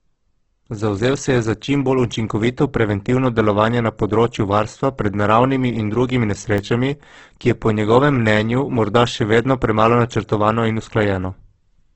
Zavzel se je za čim bolj učinkovito preventivno delovanje na področju varstva pred naravnimi in drugimi nesrečami, ki je po njegovem mnenju morda še vedno premalo načrtovano in usklajeno.